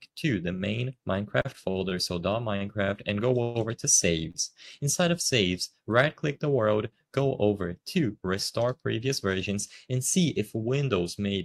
to the main Minecraft folder, so .minecraft, and go over to saves. Inside of saves, right click the world, go over to restore previous versions and see if Windows made